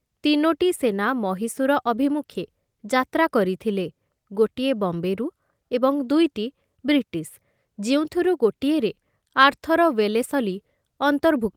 ତିନୋଟି ସେନା ମହୀଶୂର ଅଭିମୁଖେ ଯାତ୍ରା କରିଥିଲେ, ଗୋଟିଏ ବମ୍ବେରୁ ଏବଂ ଦୁଇଟି ବ୍ରିଟିଶ୍‌ ଯେଉଁଥିରୁ ଗୋଟିଏରେ ଆର୍ଥର ୱେଲେସଲି ଅନ୍ତର୍ଭୁକ୍ତ